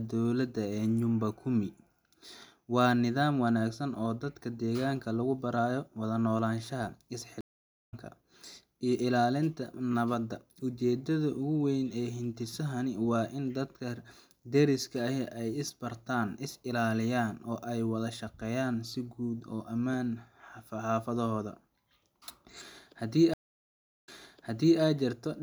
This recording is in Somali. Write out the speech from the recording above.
dowladda ee Nyumba Kumi. Waa nidaam wanaagsan oo dadka deegaanka lagu barayo wada noolaansho, isxilqaan, iyo ilaalinta nabadda. Ujeeddada ugu weyn ee hindisahani waa in dadka deriska ahi ay is bartaan, is ilaaliyaan, oo ay ka wada shaqeeyaan sugidda ammaanka xaafaddooda. Haddii ay jirto